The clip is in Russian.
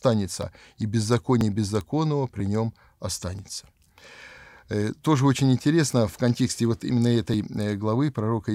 останется, и беззаконие беззаконного при нем останется. Э, тоже очень интересно в контексте вот именно этой э, главы пророка